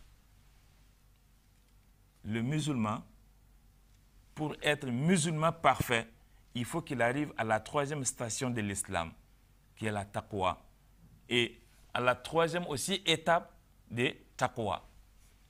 Le musulman, pour être musulman parfait, il faut qu'il arrive à la troisième station de l'islam, qui est la taqwa. Et à la troisième aussi étape de taqwa.